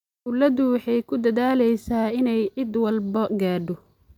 Dawladdu waxay ku dadaalaysaa inay cid walba gaadho.